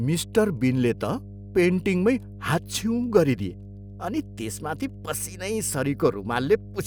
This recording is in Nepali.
मिस्टर बिनले त पेन्टिङमै हाच्छिउँ गरिदिए अनि त्यसमाथि पसिनैसरिको रूमालले